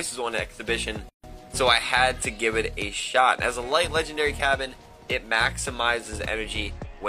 on exhibition, so I had to give it a shot. As a light legendary cabin, it maximizes energy